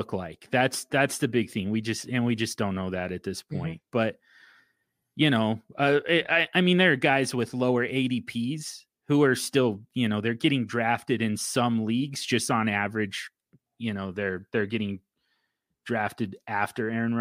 like? That's, that's the big thing. We just, and we just don't know that at this mm-hmm. point, mm-hmm. but you know, uh, I, I mean, there are guys with lower ADPs who are still, you know, they're getting drafted in some leagues, just on average, you know, they're, they're getting drafted after Aaron